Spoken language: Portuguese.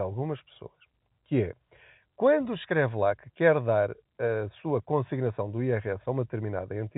algumas pessoas, que é quando escreve lá que quer dar a sua consignação do IRS a uma determinada